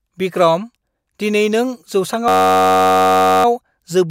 बिक्रम! दिनै नों जौसाङाव